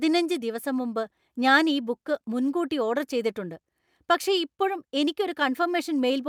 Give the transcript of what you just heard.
പതിനഞ്ച് ദിവസം മുമ്പ് ഞാൻ ഈ ബുക്ക് മുൻകൂട്ടി ഓർഡർ ചെയ്തിട്ടുണ്ട്, പക്ഷേ ഇപ്പോഴും എനിക്ക് ഒരു കൺഫമേഷൻ മെയിൽ